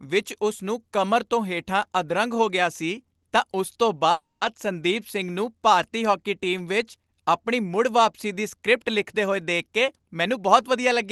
ਵਿੱਚ ਉਸ ਨੂੰ ਕਮਰ ਤੋਂ ਹੇਠਾਂ ਅਧਰੰਗ ਹੋ ਗਿਆ ਸੀ ਤਾਂ ਉਸ ਤੋਂ ਬਾਅਦ ਸੰਦੀਪ ਸਿੰਘ ਨੂੰ ਭਾਰਤੀ ਹਾਕੀ ਟੀਮ ਵਿੱਚ ਆਪਣੀ ਮੁੜ ਵਾਪਸੀ ਦੀ ਸਕ੍ਰਿਪਟ ਲਿਖਦੇ ਹੋਏ ਦੇਖ ਕੇ ਮੈਨੂੰ ਬਹੁਤ ਵਧੀਆ